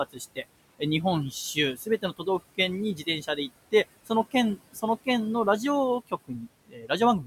発して、え日本一周、すべての都道府県に自転車で行って、その県、その県のラジオ局に、えー、ラジオ番組